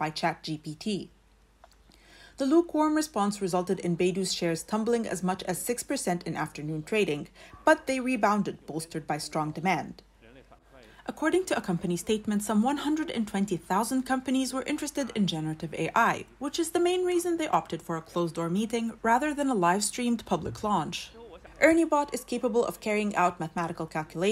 by ChatGPT. The lukewarm response resulted in Baidu's shares tumbling as much as 6% in afternoon trading, but they rebounded, bolstered by strong demand. According to a company statement, some 120,000 companies were interested in generative AI, which is the main reason they opted for a closed door meeting rather than a live streamed public launch. ErnieBot is capable of carrying out mathematical calculations,